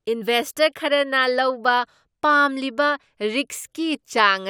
investor ꯈꯔꯅ ꯂꯧꯕ ꯄꯥꯝꯂꯤꯕ ꯔꯤꯁꯛꯀꯤ ꯆꯥꯡ